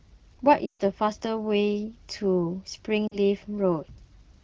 what is the fastest way to Springleaf Road